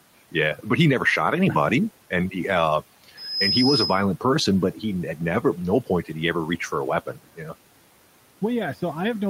Yeah, but he never shot anybody, and he uh, and he was a violent person, but he had never, no point did he ever reach for a weapon. Yeah. Well, yeah. So I have no